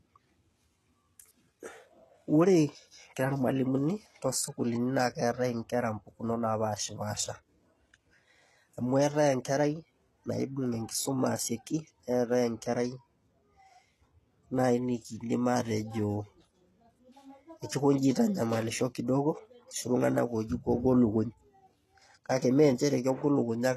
Ore kira irmwalimuni naa keetae inkera impukunot naapashpasha . Amu eetae enkerai naibung enkisuma asioki , neetae enkerai nai nikindim atejo kejo aitanyamalisho kidogo loshi tunganak loji kegol lukuny. Kake mme nchere kegol lukunya